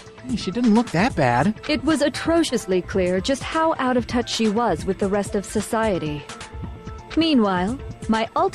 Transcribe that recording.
She didn't look that bad. It was atrociously clear just how out of touch she was with the rest of society. Meanwhile, my